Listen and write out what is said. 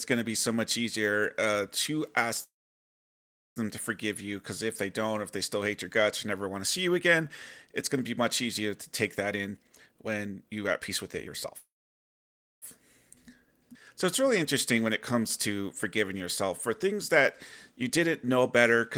going to be so much easier uh, to ask them to forgive you. Because if they don't, if they still hate your guts, never want to see you again, it's going to be much easier to take that in when you're at peace with it yourself. So it's really interesting when it comes to forgiving yourself for things that you didn't know better because